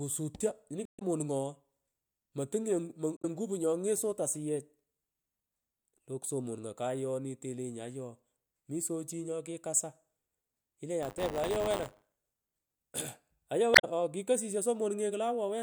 kusutyo ninyi monungo ooh motunganye ngu ngupu nyongetyoy asuyech. laksot monunga kayoni talenyi ayo miso chi nyokikasa ilenyi atep lo ayo wena ikakosa kugh sughiri ayo kikosisyo ooh monunge klo